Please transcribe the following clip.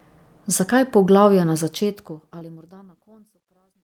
Zakaj poglavja na začetku ali morda na koncu prazničnega